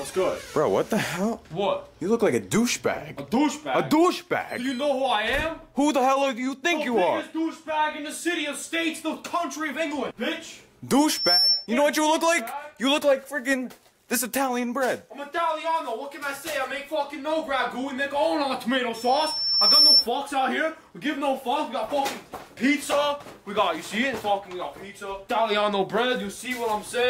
What's good? Bro, what the hell? What? You look like a douchebag. A douchebag? A douchebag! Do you know who I am? Who the hell do you think the you are? The biggest douchebag in the city of states, the country of England, bitch! Douchebag? You yeah, know what you look like? You look like freaking this Italian bread. I'm Italiano, what can I say? I make fucking no ragu and all on tomato sauce. I got no fucks out here. We give no fucks. We got fucking pizza. We got, you see it? Fucking, we got pizza. Italiano bread. You see what I'm saying?